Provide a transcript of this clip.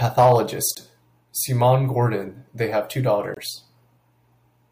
pathologist Siamon Gordon; they have two daughters.